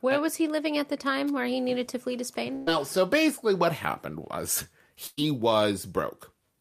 where was he living at the time where he needed to flee to Spain? Well, so basically, what happened was he was broke.